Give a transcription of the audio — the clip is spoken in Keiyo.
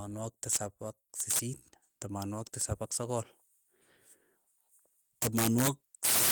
tamanwogik tisap ak sisiit, tamanwogik tisap ak sogol, tamanwogik